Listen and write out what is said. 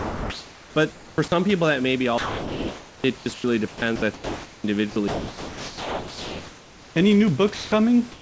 filters. But for some people, that may be all they need. It just really depends, I think, individually to test it out and see. Any new books coming?